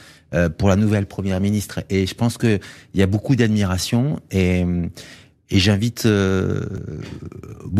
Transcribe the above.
euh, pour la nouvelle première ministre. Et je pense qu'il y a beaucoup d'admiration et, et j'invite